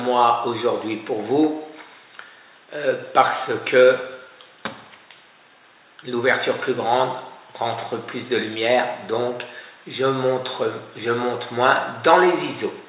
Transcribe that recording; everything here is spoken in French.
moi, aujourd'hui pour vous, parce que l'ouverture plus grande rentre plus de lumière, donc je montre, je monte moins dans les ISO.